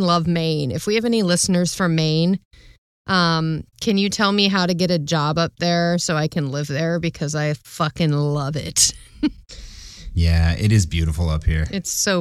love Maine. If we have any listeners from Maine, um, can you tell me how to get a job up there so I can live there because I fucking love it. yeah, it is beautiful up here. It's so